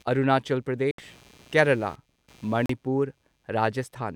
Arunachal Pradesh Kerala Manipur Rajasthan